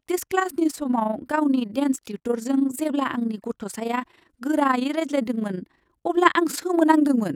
Practice क्लासनि समाव गावनि डेन्स टिउटरजों जेब्ला आंनि गथ'साया गोरायै रायज्लायदोंमोन अब्ला आं सोमो नांदोंमोन।